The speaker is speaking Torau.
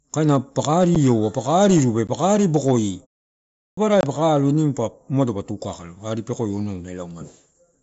Kaina paka ari ioua pakari rupe, pakari aribokoi paparai pa kalo, ni impa matalo pa tu kakalo adi pekoe onounu ela umado